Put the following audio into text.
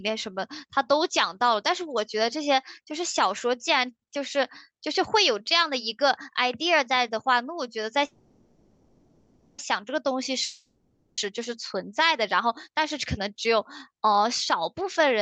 面什么它都讲到了，但是我觉得这些就是小说既然就是就是会有这样的一个 idea 在的话，那我觉得在想这个东西是实就是存在的，然后但是可能只有呃少部分